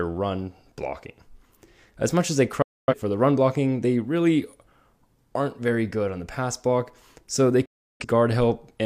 run blocking. As much as they crush for the run blocking, they really aren't very good on the pass block. So they could guard help.